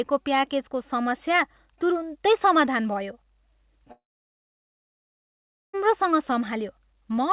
प्याकेजको समस्या तुरुन्तै समाधान भयो। राम्रोसँग सम्हाल्यो, म